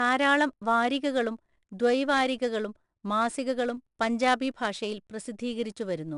ധാരാളം വാരികകളും ദ്വൈവാരികകളും, മാസികകളും പഞ്ചാബി ഭാഷയിൽ പ്രസിദ്ധീകരിച്ചുവരുന്നു.